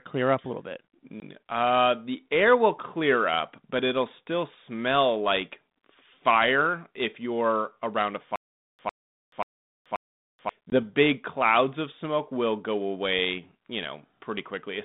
clear up a little bit? Uh, the air will clear up, but it'll still smell like fire if you're around a fire the big clouds of smoke will go away, you know, pretty quickly,